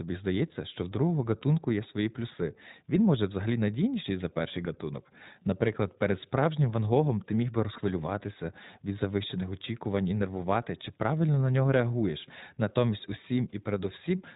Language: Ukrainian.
Тобі здається, що в другого гатунку є свої плюси. Він може взагалі надійніший за перший гатунок. Наприклад, перед справжнім Ван Гогом ти міг би розхвилюватися від завищених очікувань і нервувати, чи правильно на нього реагуєш. Натомість усім і передовсім